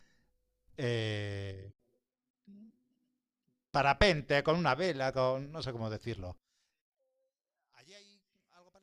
eh, parapente, con una vela, con no sé cómo decirlo. ¿Allí hay algo